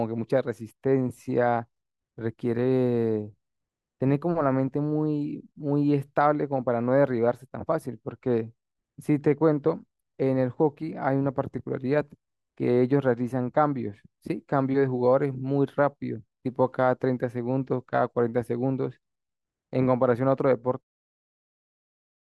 que mucha resistencia, requiere tener como la mente muy, muy estable como para no derribarse tan fácil, porque si te cuento, en el hockey hay una particularidad que ellos realizan cambios, ¿sí? Cambio de jugadores muy rápido, tipo cada 30 segundos, cada 40 segundos en comparación a otros deportes que hacen un cambio en todo el